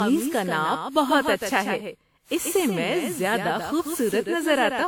قمیص کا ناپ بہت اچھا ہے۔ اس سے میں زیادہ خوبصورت نظر